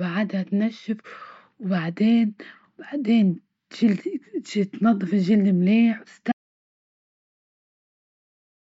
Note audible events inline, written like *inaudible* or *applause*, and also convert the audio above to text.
وبعدها تنشف وبعدين-بعدين *hesitation* تنظف الجلد منيح وأستعمل